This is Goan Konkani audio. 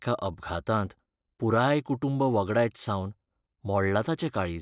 एका अपघातांत पुराय कुटूंब वगडायत सावन मोडलां ताचें काळीज.